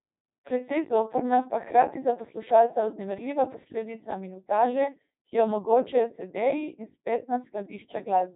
Precej zoprna, pa hkrati za poslušalca vznemirljiva posledica minutaže, ki jo omogočajo cedeji in spletna skladišča glasbe.